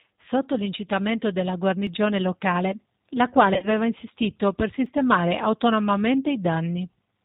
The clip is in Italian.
Sotto l'incitamento della guarnigione locale, la quale aveva insistito per sistemare autonomamente i danni.